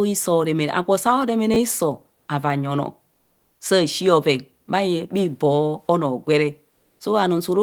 iso remene agwo saa oremene iso avaa nyi anoo shashi oven bhiboo noo gwere soo anum suru